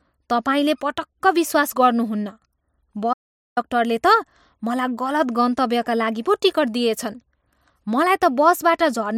तपाईँले पटक्क विश्वास गर्नुहुन्न! बस कन्डक्टरले त मलाई गलत गन्तव्यका लागि पो टिकट दिएछन्। मलाई त बसबाट झर्ने